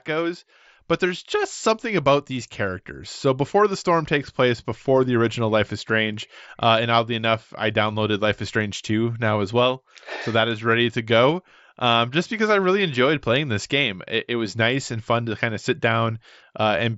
goes. But there's just something about these characters. So before the storm takes place, before the original Life is Strange, uh, and oddly enough, I downloaded Life is Strange 2 now as well, so that is ready to go. Um, just because I really enjoyed playing this game. It, it, was nice and fun to kind of sit down uh, and